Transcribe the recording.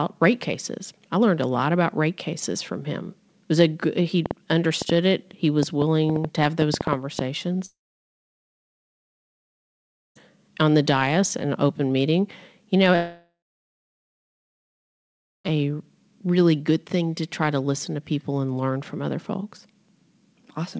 rate cases. I learned a lot about rate cases from him. It was a he understood it. He was willing to have those conversations. on the dais in an open meeting, you know a really good thing to try to listen to people and learn from other folks. Awesome.